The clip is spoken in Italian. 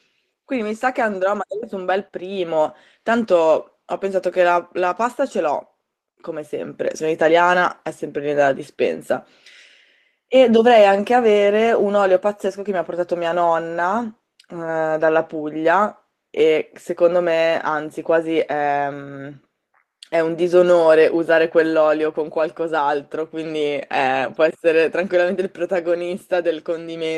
Quindi mi sa che andrò magari su un bel primo. Tanto ho pensato che la, la pasta ce l'ho, come sempre. Sono italiana, è sempre lì dalla dispensa. E dovrei anche avere un olio pazzesco che mi ha portato mia nonna, eh, dalla Puglia e secondo me, anzi, quasi ehm, è un disonore usare quell'olio con qualcos'altro, quindi eh, può essere tranquillamente il protagonista del condimento